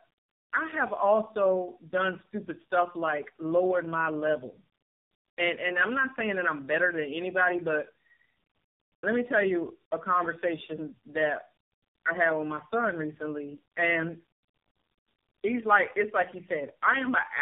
I have also done stupid stuff like lowered my level. And and I'm not saying that I'm better than anybody, but let me tell you a conversation that I had with my son recently and he's like it's like he said i am an